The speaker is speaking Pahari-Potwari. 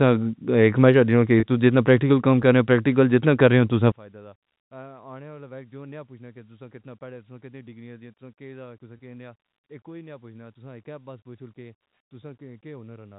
تساں مشورہ دیاں کہ تو جتنا پریکٹیکل پریکٹیکل کرنے سے تساں فائدہ دا۔ آنڑے آلا وقت یو نیاں پوچھنا کہ تس کتنا پڑھیا، تس کتنی ڈگریاں ہندیاں تساں کے ہاں، تساں کے نیاں۔ اے کوئی نیاں پوچھنا۔ تساں ایکے گل بس پوچھسن کہ تساں کے ہنر ہے آنڑاں